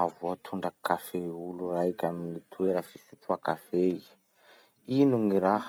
voatondraky kafe olo raiky amy toera fisotroa kafe iha. Ino gny raha